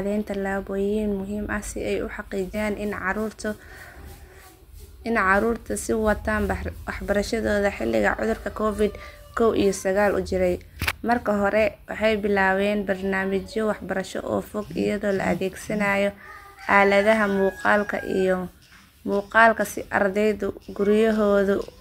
talaabooyin muhiim ah si ay u xaqiijiyaan in carruurtu sii wataan waxbarashadooda xilligii cudurka covid kow iyo sagaal uu jiray. Marka hore waxay bilaabeen barnaamijyo waxbarasho oo fog iyadoo la adeegsanayo aaladaha maqalka iyo muuqaalka si ardaydu guryahooda